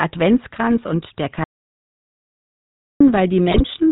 Adventskranz und der weil die Menschen,